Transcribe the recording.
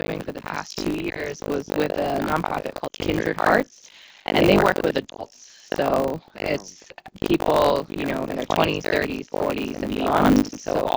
for the past two years, was with a nonprofit called Kindred Hearts, and they work with adults. So oh. it's people, you know, their 20s, 30s, 40s, and beyond. So all